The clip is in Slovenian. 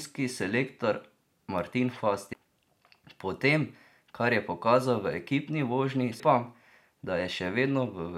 selektor Martin Hvastija: 'Po tem, kar je pokazal v ekipni vožnji, sklepam, da je še vedno v